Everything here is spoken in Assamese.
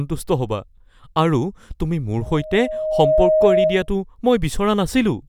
অসন্তুষ্ট হ'বা আৰু তুমি মোৰ সৈতে সম্পৰ্ক এৰি দিয়াটো মই বিচৰা নাছিলোঁ (দেউতাক)